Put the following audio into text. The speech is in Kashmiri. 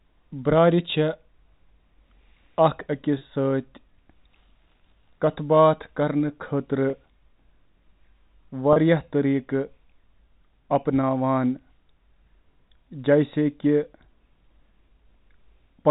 بیٛارۍ چھِ آوازٕ سۭتۍ کتھ باتھ کران ,میوونگ، پوٗرنگ تہٕ ہیسنگ, تہٕ